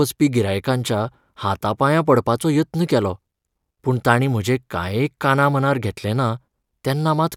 वचपी गिरायकांच्या हातापांयां पडपाचो यत्न केलो. पूण तांणी म्हजें कांय एक कानामनार घेतलें ना, तेन्ना मात